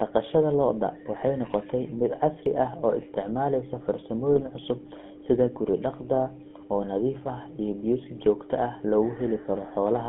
dhaqashada lo'da waxay noqotay mid casri ah oo isticmaalaysa farsamooyin cusub sida guri dhaqda oo nadiif ah iyo biyo si joogto ah loogu heli karo xoolaha